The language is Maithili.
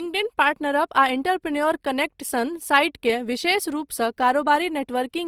लिंक्डइन, पार्टनरअप आ एण्टरप्रेन्योर कनेक्ट सन साइटकेँ विशेष रूपसँ कारोबारी नेटवर्किङ्ग